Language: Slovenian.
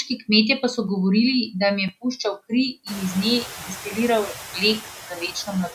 kmetje pa so govorili, da jim je puščal kri in iz nje destiliral lek za večno